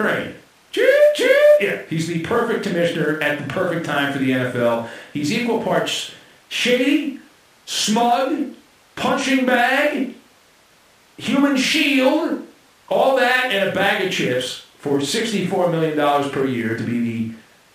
train. Choo choo. Yeah, he's the perfect commissioner at the perfect time for the NFL. He's equal parts shady, smug, punching bag, human shield, all that, and a bag of chips for $64 million per year to be the